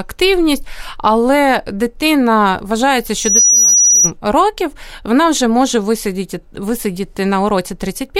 активність, але дитина вважається, що дитина в 7 років вона вже може висидіти висидіти на уроці 35